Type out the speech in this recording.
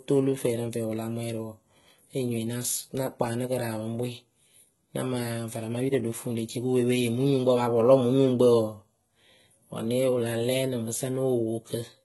toolu fɛɛ rɨŋ fɛɛ wɨ la ùmwɛɛrɩ wǝǝ eniye na sʊ na kpaanɨ kɨ rɨ apɔŋpǝ we na maa varamapirǝ ɖo fuu ɖe tie kɨ wɨ pee pe ye mɨ nyuŋkpǝ wɨ paa pa pɔlɔŋ mɨ nyuŋkpǝ wǝǝ wǝ́ ne yee wɨ la lɛ ǝnɨ mɨŋkɨsa noh wo kɨ.